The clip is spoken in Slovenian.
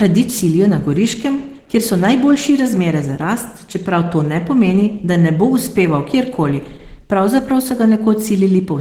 radič silijo na Goriškem, kjer so najboljši razmere za rast, čeprav to ne pomeni, da ne bo uspeval kjer koli, pravzaprav so ga nekoč silili po